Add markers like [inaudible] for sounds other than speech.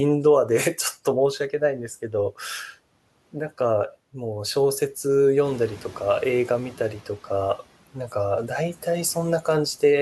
インドアで [laughs] ちょっと申し訳ないんですけど、なんか、もう小説読んだりとか、映画見たりとか、なんか、大体そんな感じで